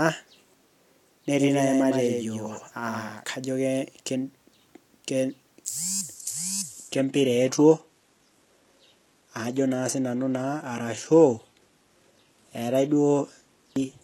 netii naaji matejo uh kajo ke kee kempira eetuo ajo naa sinanu naa arashu eetae duo pi